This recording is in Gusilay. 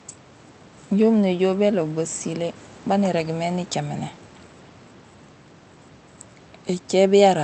Injé umu néjool béloob basilé baan irégmé nicaméné; écééb yara